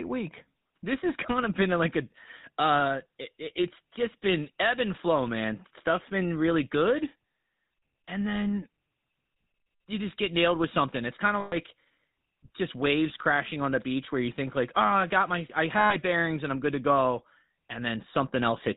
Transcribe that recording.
week. This has kind of been like a, uh, it, it's just been ebb and flow, man. Stuff been really good. And then you just get nailed with something. It's kind of like just waves crashing on the beach where you think like, oh, I got my, I have bearings and I'm good to go. And then something else hits